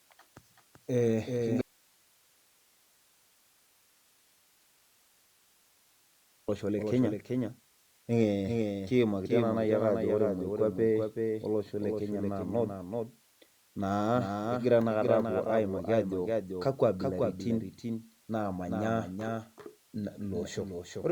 Kigira olosho lekenya naa North, naa ekigira apuo aimaki ajo kakwa kwapi naamanya ilo osho, ore